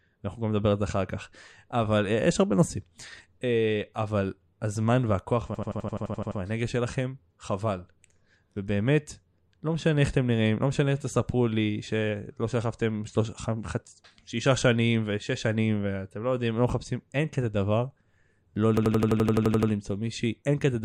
אנחנו גם נדבר על זה אחר כך. אבל אה, יש הרבה נושאים. אה, אבל הזמן והכוח והנגע שלכם, חבל. ובאמת, לא משנה איך אתם נראים, לא משנה איך תספרו לי שלא שכבתם שישה שנים ושש שנים ואתם לא יודעים, לא מחפשים, אין כזה דבר לא למצוא מישהי, אין כזה